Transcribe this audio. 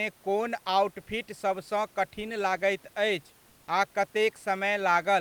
कोन ऑउटफिट सभसँ कठिन लागैत अछि आ कतेक समय लागल?